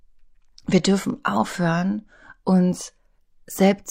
wir dürfen aufhören, uns selbst,